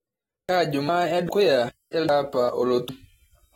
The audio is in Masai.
kaa jumaa edukuya elde apa olotu